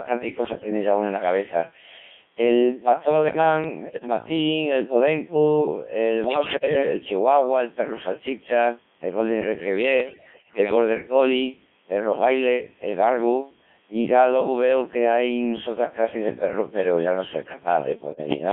bastantis cosas tieni ya unu ena cabeça. El pastol alemán, el mastín, el podencu, el boxer, el chihuahua, el perru salchicha, el golden retriever, el border collie, el rottweiler, el galgu i ya alogu veu que ain sotras crassis de perrus peru ya no só escapás de poné-li